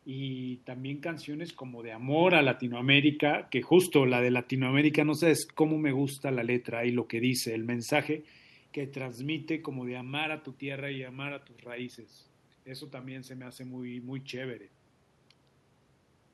y también canciones como de amor a Latinoamérica, que justo la de Latinoamérica, no sabes cómo me gusta la letra y lo que dice, el mensaje que transmite como de amar a tu tierra y amar a tus raíces. Eso también se me hace muy, muy chévere.